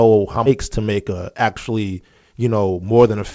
know how takes to make a actually, you know, more than